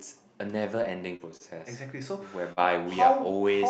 a never ending process where by we are always